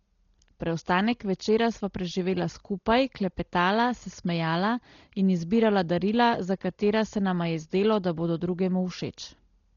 Preostanek večera sva preživela skupaj, klepetala, se smejala in izbirala darila, za katera se nama je zdelo, da bodo drugemu všeč.